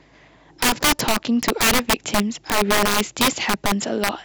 after talking to other victims I realised this happens a lot